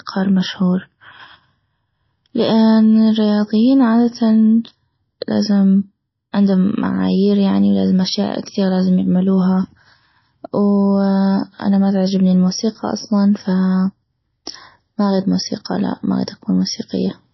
مشهور لان الرياضيين عادة لازم عندم معايير يعني ولازم اشياء كثيغ لازم يعملوها وانا ما تعجبني الموسيقى اصلا فماغيد موسيقى لا ما اغيد اكون موسيقية